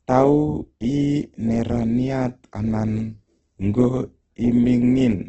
Tau I neraniat anan ngo Imingin